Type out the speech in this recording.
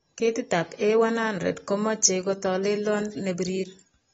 Ketitab A100 komoche kotolelion nebirir.